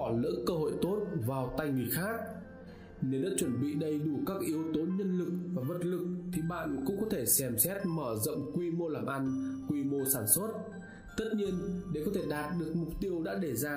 lỡ cơ hội tốt vào tay người khác. Nếu đã chuẩn bị đầy đủ các yếu tố nhân lực và vật lực thì bạn cũng có thể xem xét mở rộng quy mô làm ăn, quy mô sản xuất. Tất nhiên, để có thể đạt được mục tiêu đã đề ra